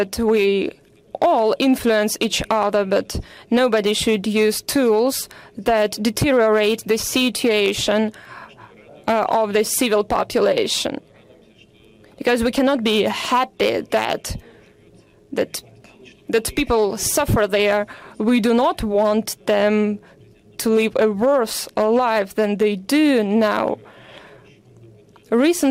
that we all influence each other, but nobody should use tools that deteriorate the situation uh, of the civil population because we cannot be happy that that that people suffer there. We do not want them to live a worse life than they do now. Recently,